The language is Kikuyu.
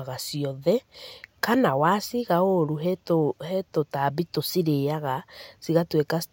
ciothe. Kana, waciiga ũũru he he tũtambi tũcirĩaga, cigatuĩka